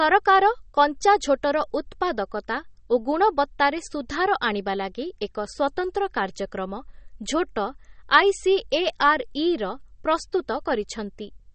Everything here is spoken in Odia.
ସରକାର କଞ୍ଚା ଝୋଟର ଉତ୍ପାଦକତା ଓ ଗୁଣବତ୍ତାରେ ସୁଧାର ଆଣିବା ଲାଗି ଏକ ସ୍ୱତନ୍ତ୍ର କାର୍ଯ୍ୟକ୍ରମ ଝୋଟ ଆଇ.ସି.ଏ.ଆର୍.ଇ. ର ପ୍ରସ୍ତୁତ କରିଛନ୍ତି ।